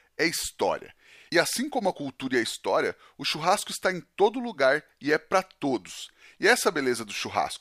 é história. E assim como a cultura e a história, o churrasco está em todo lugar e é para todos. E essa beleza do churrasco,